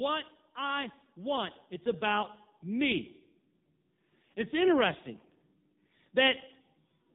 what I want. It's about me. it's interesting that